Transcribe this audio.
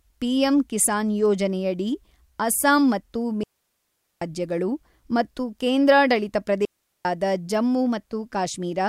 PM Kisan ಯೋಜನೆಯಡಿ ಅಸ್ಸಾಂ ಮತ್ತು ರಾಜ್ಯಗಳು ಮತ್ತು ಕೇಂದ್ರಾಡಳಿತ ಪ್ರದೇಶಗಳಾದ ಜಮ್ಮು ಮತ್ತು ಕಾಶ್ಮೀರ